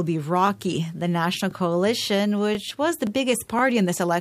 be rocky. The National Coalition, which was the biggest party in this